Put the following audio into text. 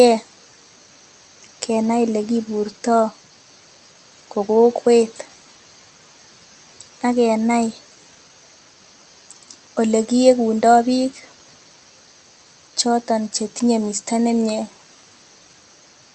kenai olekiburtoi ko kokwet akenai olekiekundoi biik choton chetinyei misto nemie